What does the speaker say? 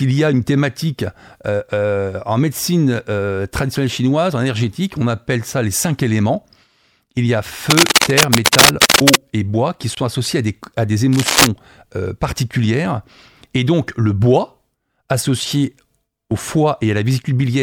il y a une thématique euh, euh, en médecine traditionnelle chinoise, en énergétique, on appelle ça les cinq éléments. Il y a feu, terre, métal, eau et bois qui sont associés à des, à des émotions particulières. Et donc le bois, associé au foie et à la vésicule biliaire